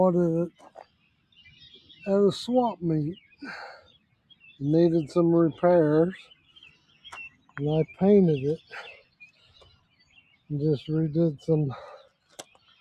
it at a swap meet. It needed some repairs and I painted it and just redid some